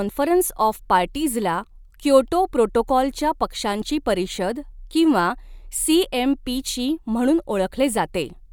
Conference of parties ला Kyoto protocol च्या पक्षांची परिषद किंवा सी एम पी ची म्हणून ओळखले जाते.